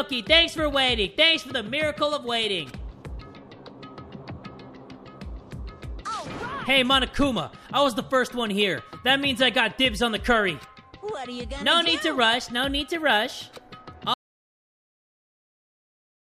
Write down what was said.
dokie, thanks for waiting. Thanks for the miracle of waiting. Hey, Monokuma, I was the first one here. That means I got dibs on the curry. What are you gonna No do? need to rush, no need to rush. I'll